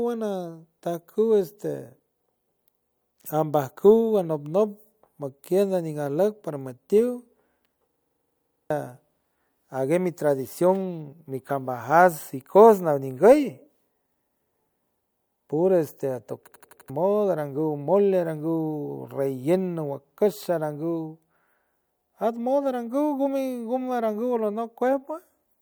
antaku este ambajkut anop noe majkiend ñigalu paramateow a ague mi tradición mi combajats ikoots naniguy puro este atokey mol marangu mole, arangu relleno huecush arangu atmo, arangu gomie, gomie arangu gonalo ujkiew puedo